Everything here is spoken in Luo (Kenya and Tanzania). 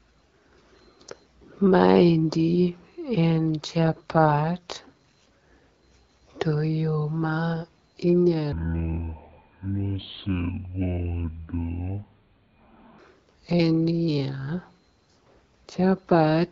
Maendi en chapat, to yo ma inyalo lose godo en niya, chapat